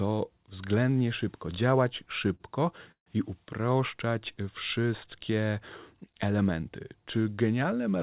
to względnie szybko, działać szybko i uproszczać wszystkie elementy. Czy genialne